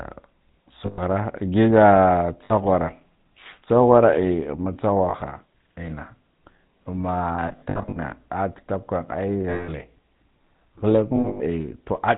saghara ngiga tsakhura tsakhura amma tsakhuha enna ammu kite kwen enna ah kitakwan kan ai khele khele kahra eh to